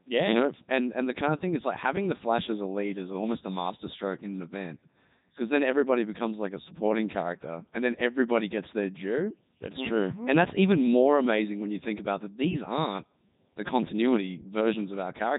Yeah, you know, and and the kind of thing is like having the Flash as a lead is almost a masterstroke in an event because then everybody becomes like a supporting character, and then everybody gets their due. That's true, mm-hmm. and that's even more amazing when you think about that. These aren't the continuity versions of our